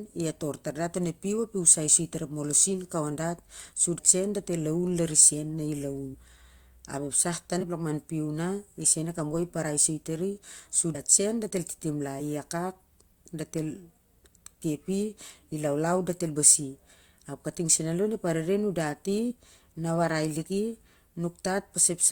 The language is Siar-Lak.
i ator tar dat o ep piu ap i usai soi tar ep molosin ka on dat dat sa dat el laun lar i sen me i laun ap ep sah to onep lakman piu na i seu e kamgoi i pavai soi tari saa dat sen dat el timlai i akak dat el kep i laulau dat el basi ap kating seu a lo onep arere nundati na warwar ai luk nuk tatg pas ep